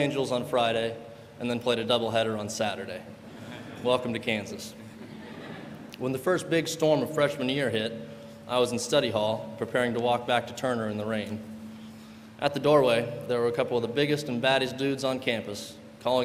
angels on Friday and then played a doubleheader on Saturday. Welcome to Kansas. When the first big storm of freshman year hit, I was in study hall preparing to walk back to Turner in the rain. At the doorway, there were a couple of the biggest and baddest dudes on campus calling